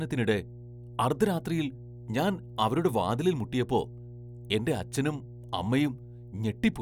അർദ്ധരാത്രിയിൽ ഞാൻ അവരുടെ വാതിലിൽ മുട്ടിയപ്പോ എന്റെ അച്ഛനും, അമ്മയും ഞെട്ടിപ്പോയി.